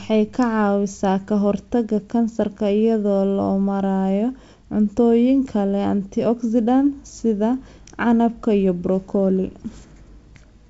Waxay ka caawisaa ka hortagga kansarka iyada oo loo marayo cuntooyinka leh antioxidants sida canabka iyo brokoli.